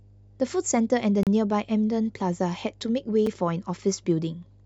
the food centre and the nearby Eminent Plaza had to make way for an office building